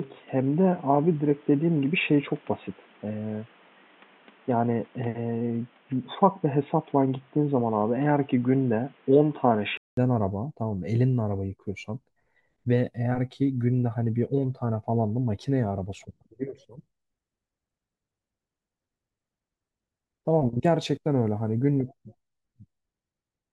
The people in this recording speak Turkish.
hem de abi direkt dediğim gibi şey çok basit. Ee, yani ee, ufak bir hesapla gittiğin zaman abi eğer ki günde 10 tane şeyden araba tamam mı? Elinle araba yıkıyorsan Ve eğer ki günde hani bir 10 tane falan da makineye araba sokabiliyorsun. Tamam mı? Gerçekten öyle hani günlük